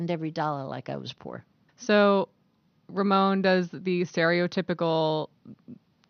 every every dollar like I was poor. So Ramone does the stereotypical